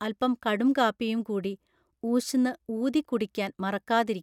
അൽപം കടുംകാപ്പിയും കൂടി ഊശ് ന്ന് ഊതി കുടിയ്കാൻ മറക്കാതിരിയ്കുക